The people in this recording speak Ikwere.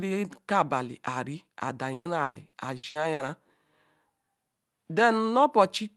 wuri keh abali iyiri ayidahero all ayi zhi ayira then noh obochi